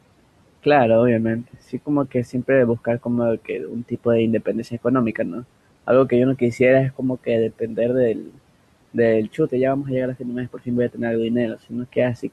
claro, obviamente. Sí, como que siempre buscar como que un tipo de independencia económica, ¿no? Algo que yo no quisiera es como que depender del, del chute, ya vamos a llegar a fin de mes, por fin voy a tener algo de dinero, sino que así